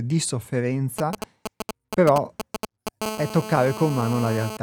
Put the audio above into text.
di sofferenza, però è toccare con mano la realtà